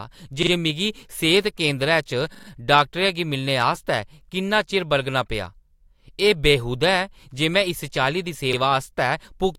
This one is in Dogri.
जे मिगी सेह्त केंदरै च डाक्टरै गी मिलने आस्तै किन्ना चिर बलगना पेआ! एह् बेहूदा ऐ जे में इस चाल्ली दी सेवा आस्तै